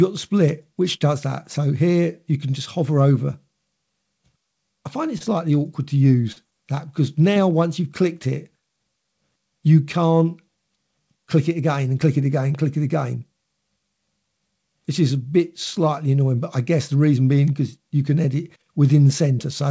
got the split, which does that. So here you can just hover over. I find it slightly awkward to use that because now once you've clicked it, you can't click it again and click it again, click it again. This is a bit slightly annoying, but I guess the reason being because you can edit within center, so